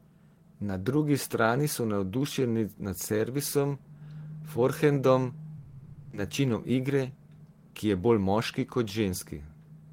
Na drugi strani so navdušeni nad servisom, forhendom in načinom igre, ki je bolj moški kot ženski.